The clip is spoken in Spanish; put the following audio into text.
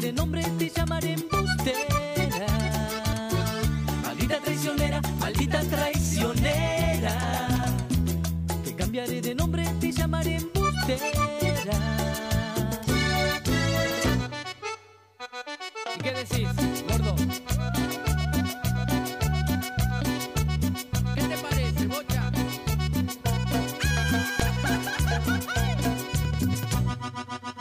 de nombre, te llamaré embustera. Maldita traicionera, maldita traicionera. Te cambiaré de nombre, te llamaré embustera.